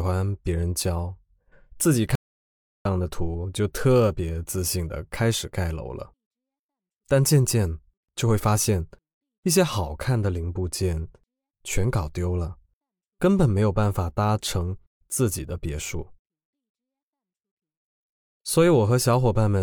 欢别人教，自己看上的图，就特别自信的开始盖楼了。但渐渐就会发现，一些好看的零部件全搞丢了，根本没有办法搭成自己的别墅。所以我和小伙伴